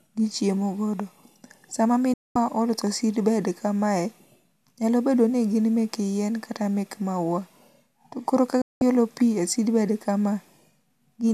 gichiemo godo. Sama minewa olos seedbed kamae, nyalo bedo kata ni gin mek yien kata mek maua, to koro kaka giolo pi e seedbed kama, gini